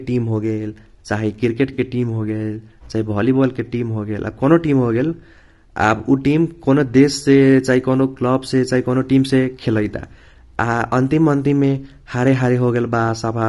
टीम होगेल चाहे क्रिकेटके टीम होगेल चाहे भलीबॉलके टीम होगेल आ कोनो टीम होगेल। अब ऊ टीम कोनो देशसे चाही कोनो क्लबसे कोनो टीम खेलईता आ अन्तिम अन्तिममे हारे हारे होगेल बा। साफा